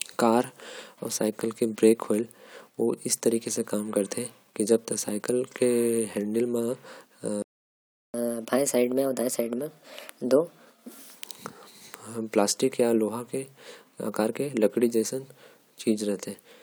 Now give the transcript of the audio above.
कार आऊ साईकिल के ब्रेक होएल। ओ ए तरीका से काम करते के साईकिल के हैंडल के बाएं तरफ आऊ। दाएं तरफ लोहा के अर्ध चंदा आकर के चीज होएल